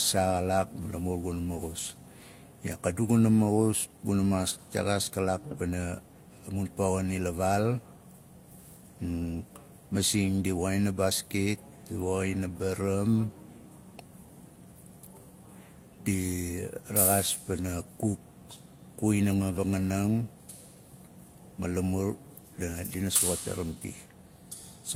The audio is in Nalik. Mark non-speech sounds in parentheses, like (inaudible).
saa xalaak lamur guna maxus iyaak a du guna maxus guna maas texaas kalaak kalaak pana mun poxing ila vaal (hesitation) masing di woxin a baaskit di woxin a baram di a rexaas panakuk kuwinang a vanganang ma lamur dina (noise) soxota a ramti.